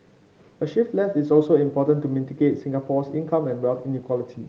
a shift left is also important to mitigate Singapore's income and wealth inequality